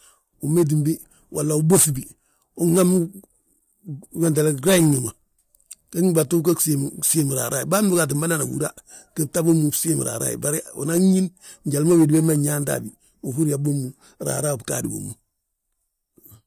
umétinbi walla, uɓóŧi bi, unhami grayi bi ma, gdúbatu fo gsiimi raraayi ma. Bân bóga aa tti madana húra go bta bommu bsiimi raraaye, bari unan ñín, njali ma wédi wembe nyaanta a bi uhúri yaa bommu raraayi bgaadi bommu.